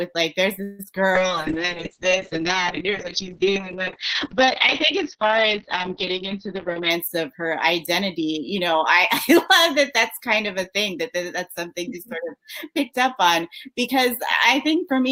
with like there's this girl and then it's this and that and here's what she's dealing with but I think as far as um, getting into the romance of her identity you know I, I love that that's kind of a thing that, that that's something you mm-hmm. sort of picked up on because I think for me